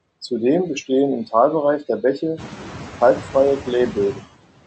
Zudem bestehen im Talbereich der Bäche kalkfreie Gley-Böden.